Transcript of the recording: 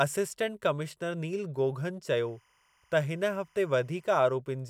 assistant commissioner Neil Gaughan चयो त हिन हफ़्ते वधीक आरोपनि